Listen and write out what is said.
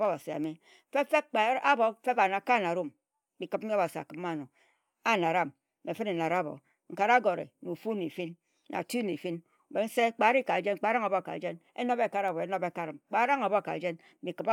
obhasi eme. Fefem abho fem a nakae a narum bikip mbi obhasi akarim a no. Anna ram, mehfenna nnara atho na atue na efin mehse nse kpe arang obho ka jen, enob ekarabho enob ekaram. Bikip